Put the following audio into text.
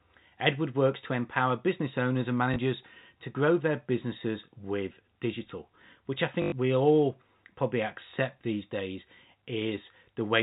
Edward works to empower business owners and managers to grow their businesses with digital, which I think we all probably accept these days is the way